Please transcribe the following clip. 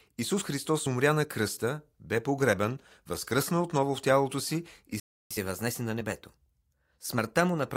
Исус Христос умря на кръста, бе погребан, възкръсна отново в тялото си и се възнесе на небето. Смъртта му направи